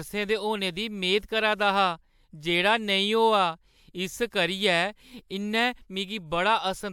नर्सें दे होने दी मेद करा दा हा जेह्ड़ा नेईं होआ, इस करियै इʼन्नै मिगी बड़ा